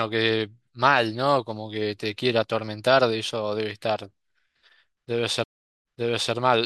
que mal, ¿no? Como que te quiera atormentar, de eso debe estar, debe ser mal.